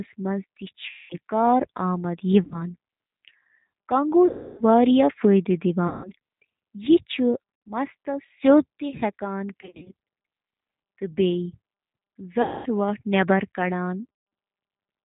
استعمال کٔرتھ کھین بناوان۔